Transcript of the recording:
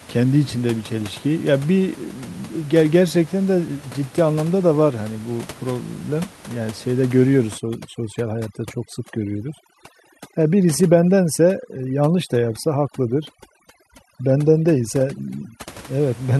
kendi içinde bir çelişki. Ya bir e, ger- gerçekten de ciddi anlamda da var hani bu problem. Yani şeyde görüyoruz so- sosyal hayatta çok sık görüyoruz. E, birisi bendense e, yanlış da yapsa haklıdır. Benden değilse evet